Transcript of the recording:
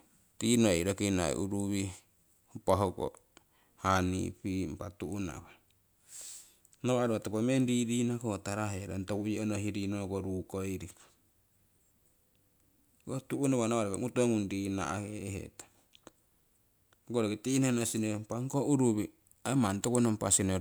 tii noi rokina uruwii impa hoko honeybee impa tuhnawa. Nawah ro topomeng riiriinako taraherong toku onohiri noko ruukoiriku, ho tu'nawa nawa'ko ho uuto ngung yii rii na'hetong hoko roki tii nohno sihorohetong, impa ongkoh uruwii aii manni toku nompa